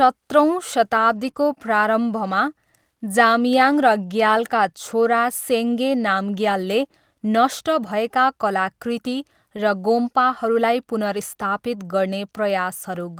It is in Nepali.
सत्रौँ शताब्दीको प्रारम्भमा, जाम्याङ र ग्यालका छोरा सेङ्गे नामग्यालले नष्ट भएका कलाकृति र गोम्पाहरूलाई पुनर्स्थापित गर्ने प्रयासहरू